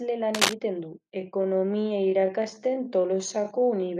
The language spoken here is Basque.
lan egiten du, ekonomia irakasten Tolosako